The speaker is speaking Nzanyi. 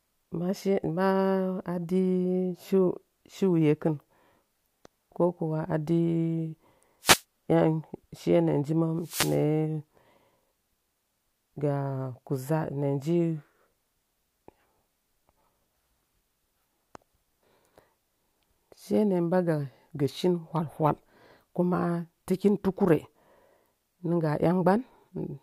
ma shi ma adi shi wuyekin kokuma adi iyam shiye nəə njiməm nəə ga kuza nəə nji shiye nəə mbaga gə shin hwal hwal kuma tɨkin tukurə nəngga a yammgban